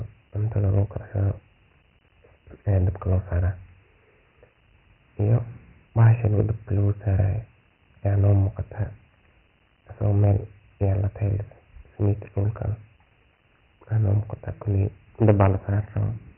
cuntada lagu karsadho zaid dabka lo saraa. Iyo bahashan oo dabka lagu saraye ayaa noo muqata oo mel ismid lasaraye ,waxa ino muqata kuni dab aa lasari raba